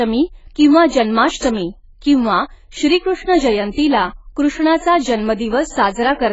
किंवा जन्माष्टमी किंवा श्रीकृष्ण जयंतीला कृष्णाचा जन्मदिवस साजरा